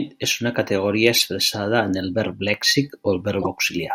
és una categoria expressada en el verb lèxic o el verb auxiliar.